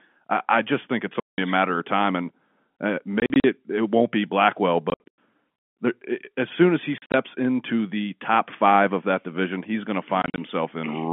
I, I just think it's a matter of time, and uh, maybe it it won't be Blackwell, but as soon as he steps into the top five of that division, he's going to find himself in